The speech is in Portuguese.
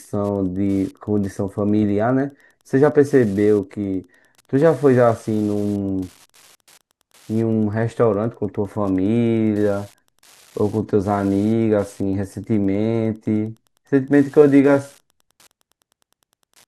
condição de condição familiar, né? Você já percebeu que tu já foi assim num, em um restaurante com tua família ou com teus amigos, assim, recentemente? Recentemente que eu diga